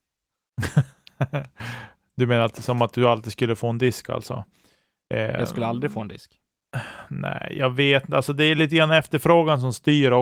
du menar att, som att du alltid skulle få en disk alltså? Eh, jag skulle aldrig få en disk. Nej, jag vet Alltså det är lite grann efterfrågan som styr